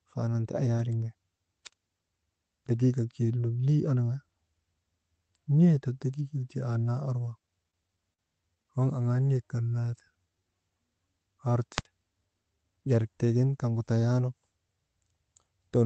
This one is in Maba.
fanan ti ayaariŋ ni degiigak jee lolii annaŋa n̰e ta degiigak jee annaa orŋo, waŋ anŋaa niyek kan naa hor ti, barik tii gin kaŋgutayaanu